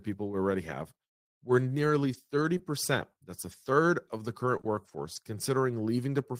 people we already have. We're nearly 30%, that's a third of the current workforce, considering leaving the